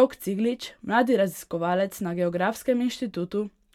Rok Ciglič, mladi raziskovalec na geografskem inštitutu,